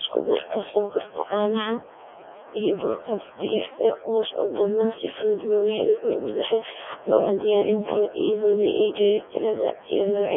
isku darka sonkorta caanaha iyo burka digirta. Kuwaas oo dhammaan si fudud looga heli karo gudaha loona diyaarin karo iyadoo la eegayo tirada iyo nooca